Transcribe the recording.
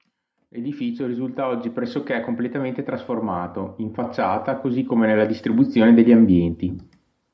L'edificio risulta oggi pressoché completamente trasformato, in facciata così come nella distribuzione degli ambienti.